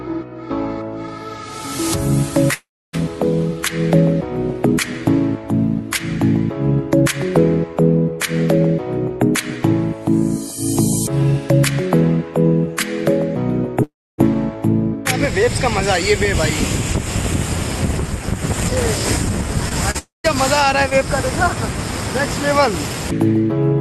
इसका मज़ा ये वेब भाई भाई क्या मज़ा आ रहा है वेब का देखा नेक्स्ट लेवल